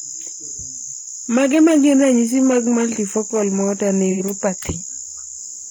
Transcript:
Mage magin ranyisi mag multifocal motor neuropathy?